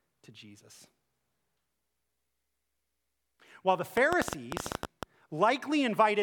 to Jesus. While the Pharisees likely invited